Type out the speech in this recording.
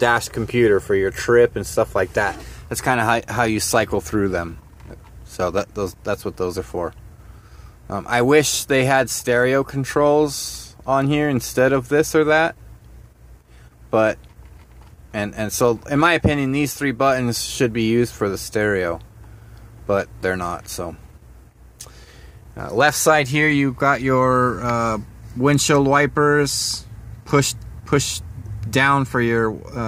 dash computer for your trip and stuff like that. That's kind of how, how you cycle through them. So that those that's what those are for. Um, I wish they had stereo controls on here instead of this or that. But and and so in my opinion these three buttons should be used for the stereo but they're not so uh, left side here you've got your uh, windshield wipers push push down for your uh,